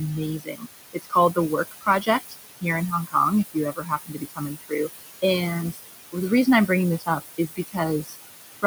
amazing. It's called the Work Project here in Hong Kong, if you ever happen to be coming through. And the reason I'm bringing this up is because from